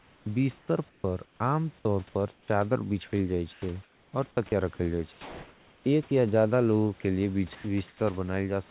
बीस्तर पर आम तोर पर चादर बिछेल जे जे और तक्या रखेल जे जे, एक या जदा लोग के लिए बीस्तर बनाईल जा